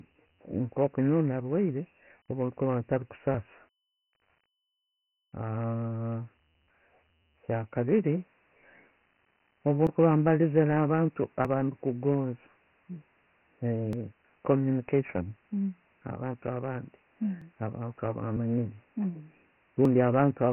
﻿Nkoku nyoowe nairwaire bwenkuba ntarikusasa. Kyakabiiri obwenkuba mbaliize na'bantu abindi kugonza, communication na'abantu abandi, na'abantu abe manyiire na'abantu